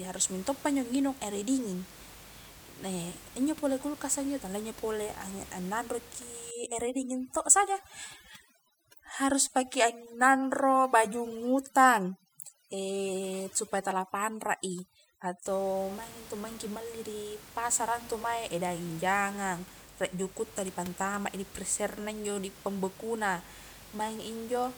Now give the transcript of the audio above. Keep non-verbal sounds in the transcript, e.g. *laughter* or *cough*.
harusppa injo nginung ere dinging, neh injo pole kulkaska injo tala injo pole *unintelligible* ananroki ere dinging to saja, harus paki ananro baju ngutang, *hesitation* supaya tala panrai, atau maing intu maingki malli di pasara ntu mae *hesitation* daging jangang, rie jukutta ripantama i di frezerna injo di pembekuna, maing injo *hesitation*